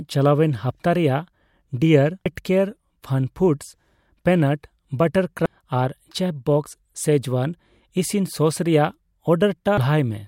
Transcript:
ᱪᱟᱞᱟᱣᱮᱱ ᱦᱟᱯᱛᱟ ᱨᱮᱭᱟᱜ ᱰᱤᱟᱨᱹ ᱳᱭᱮᱴᱠᱮᱨ ᱯᱷᱟᱱᱯᱷᱩᱰᱚᱥ ᱚᱤᱱᱟᱴ ᱵᱟᱨᱟᱴ ᱟᱨ ᱪᱮᱯᱷᱵᱚᱥᱥ ᱥᱠᱤᱡᱣᱟᱱ ᱤᱥᱤᱱ ᱥᱚᱥ ᱨᱮᱭᱟᱜ ᱚᱨᱰᱟᱨᱴᱟᱜ ᱫᱚᱲᱦᱟᱭ ᱢᱮ ᱾